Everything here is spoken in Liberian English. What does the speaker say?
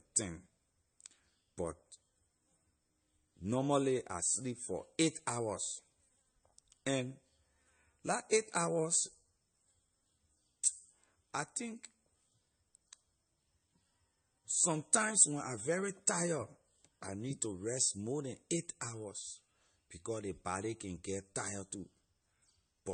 ten but normally I sleep for eight hours and la eight hours I think sometimes when I very tired I need to rest more than eight hours becor ley body can get tired too